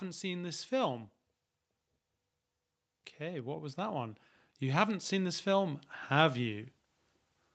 seen this film? Okay, what was that one? You haven't seen this film, have you?